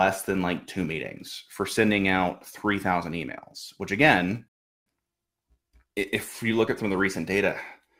than like two meetings for sending out 3,000 emails, which again, if you look at some of the recent data,